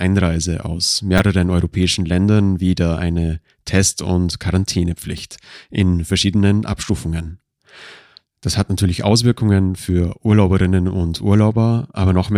Einreise aus mehreren europäischen Ländern wieder eine Test- und Quarantänepflicht in verschiedenen Abstufungen. Das hat natürlich Auswirkungen für Urlauberinnen und Urlauber, aber noch mehr